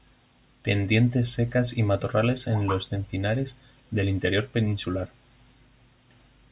Pendientes secas y matorrales en los encinares del interior peninsular.